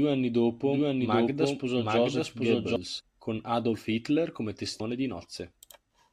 Due anni dopo Magda sposò Joseph Goebbels, con Adolf Hitler come testimone di nozze.